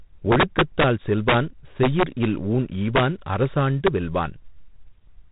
ஒழுக்கத்தால் செல்வான் செயிர் இல் ஊண் ஈவான் அரசாண்டு வெல்வான்